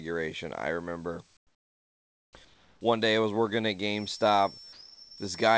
configuration. I remember one day I was working at GameStop. This guy comes